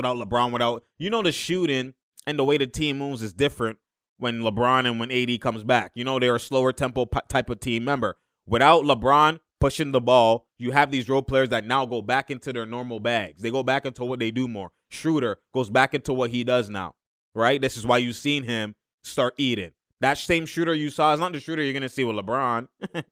without LeBron, without, you know, the shooting and the way the team moves is different when LeBron and when AD comes back. You know, they're a slower tempo type of team. Remember, without LeBron pushing the ball, you have these role players that now go back into their normal bags. They go back into what they do more. Schroeder goes back into what he does now, right? This is why you've seen him start eating. That same shooter you saw is not the shooter you're going to see with LeBron.